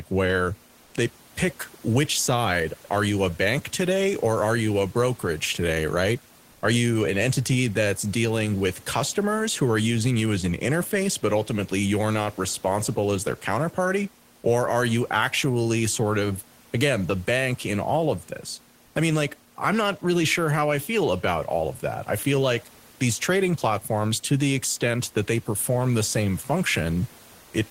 where pick which side. Are you a bank today or are you a brokerage today, right? Are you an entity that's dealing with customers who are using you as an interface, but ultimately you're not responsible as their counterparty? Or are you actually sort of, again, the bank in all of this? I mean, like, I'm not really sure how I feel about all of that. I feel like these trading platforms, to the extent that they perform the same function, it